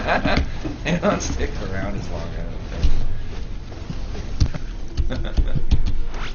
they don't stick around as long